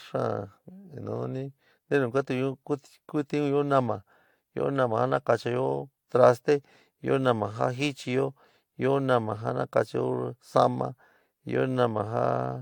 xaán nten'u kuatinyó nama ɨó nama ja nakachayoó traste ɨó nama ja jichiyó ɨó nama ja nakachayó sa'ama ɨó nama ja ja